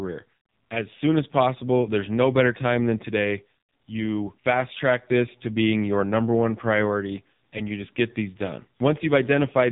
career. As soon as possible, there's no better time than today. You fast track this to being your number one priority and you just get these done. Once you've identified